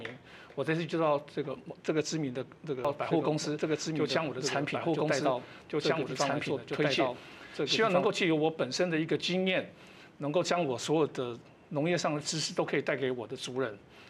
我这次就到这个这个知名的这个百货公司，就将我的产品呢就带到这个地方来做推介，希望能够借由我本身的一个经验。能够将我所有的农业上的知识都可以带给我的族人，